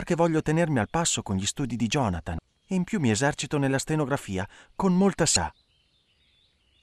perché voglio tenermi al passo con gli studi di Jonathan. E in più mi esercito nella stenografia con molta assiduità.